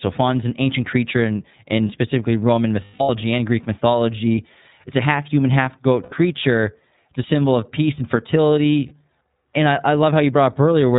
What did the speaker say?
So Faun's an ancient creature, and in, in specifically Roman mythology and Greek mythology, it's a half human, half goat creature. It's a symbol of peace and fertility, and I, I love how you brought up earlier where